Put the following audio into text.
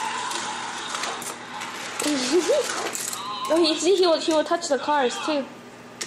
oh, you see, he will, he will touch the cars too.